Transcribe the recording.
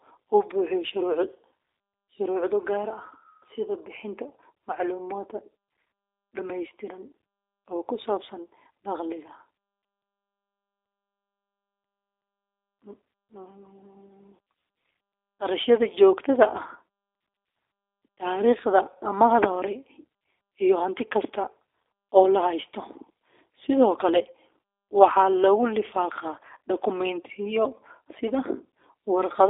uu buuxiyo shuruudo gaar ah sida bixinta macluumaad dhameystiran oo ku saabsan dakhliga, kharashyada joogtada ah, taariikhda amaahda hore, iyo hanti kasta oo la haysto; sidoo kale, waxaa lagu lifaaqaa dokumentiyo sida warqadaha